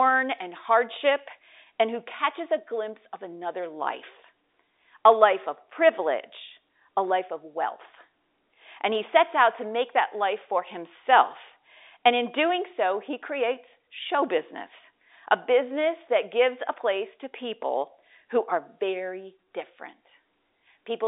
and hardship and who catches a glimpse of another life, a life of privilege, a life of wealth. And he sets out to make that life for himself. And in doing so, he creates show business, a business that gives a place to people who are very different. People